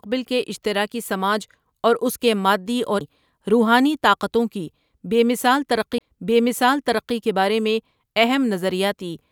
کے اشترا کی سماج اور اس کی مادی روحانی طاقتوں کی بے مثا ل ترقی کے با رے میں اہم نظریاتی